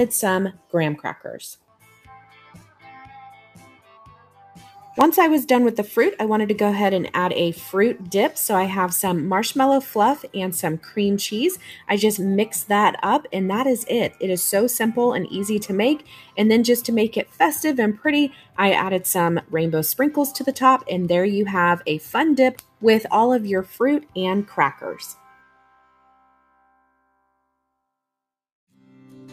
some graham crackers. Once I was done with the fruit, I wanted to go ahead and add a fruit dip. So I have some marshmallow fluff and some cream cheese. I just mix that up and that is it. It is so simple and easy to make. And then just to make it festive and pretty, I added some rainbow sprinkles to the top and there you have a fun dip with all of your fruit and crackers.